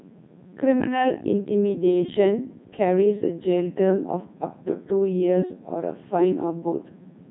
criminal intimidation carries a jail term of up to two years or a fine or both